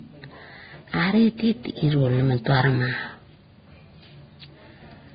Arit it iralaman turama,